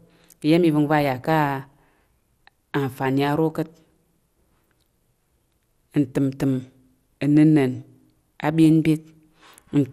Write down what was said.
iya̱m ivəngva̱ ya ká̱ nfani aro ka̱t. Ntəm